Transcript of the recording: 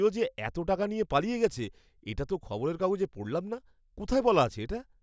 যে এত টাকা নিয়ে পালিয়ে গেছে এটা তো খবরের কাগজে পড়লাম না! কোথায় বলা আছে এটা?